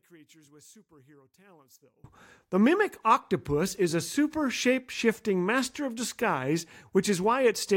creatures with superhero talents, though. The mimic octopus is a super shape shifting master of disguise, which is why it stayed